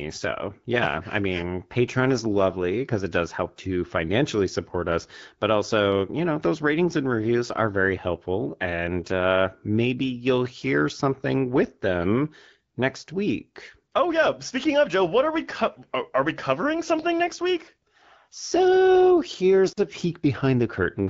So, yeah, I mean, Patreon is lovely because it does help to financially support us, but also, you know, those ratings and reviews are very helpful. And uh, maybe you'll hear something with them next week. Oh, yeah. Speaking of, Joe, what are we, co- are we covering something next week? So here's the peek behind the curtain,